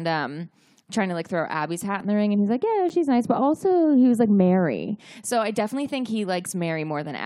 um, trying to like throw Abby's hat in the ring and he's like, Yeah, she's nice, but also he was like Mary. So I definitely think he likes Mary more than